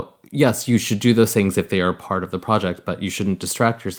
yes, you should do those things if they are part of the project, but you shouldn't distract